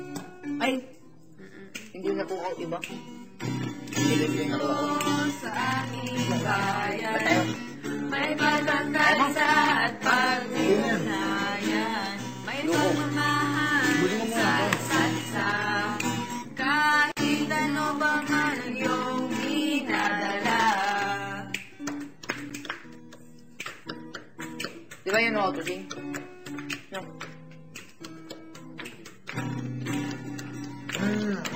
baiano auto, sì? No.